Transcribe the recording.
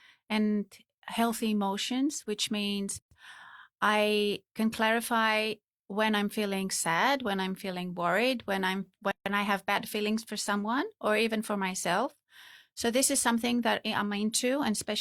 and healthy emotions, which means I can clarify when I'm feeling sad, when I'm feeling worried, when I'm when I have bad feelings for someone or even for myself. So this is something that I'm into, and especially